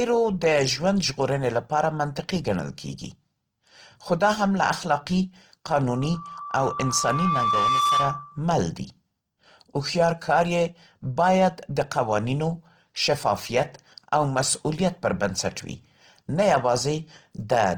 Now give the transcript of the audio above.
د ژوندژغورنې لپاره منطقي ګڼل کېږي. خو دا هم له اخلاقي، قانوني او انساني ننګونو سره مل دي. هوښیار کار یې باید د قوانینو، شفافیت او مسؤلیت پر بنسټ وي، نه یوازې د